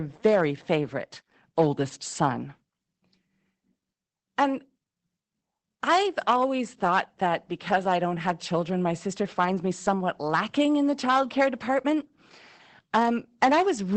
very favorite oldest son. And I've always thought that because I don't have children, my sister finds me somewhat lacking in the childcare department. Um, and I was